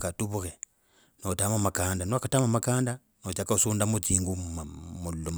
kaduvuko natama maganda ne wakatamo maganda nochaga kusundaka tsiku mumahiga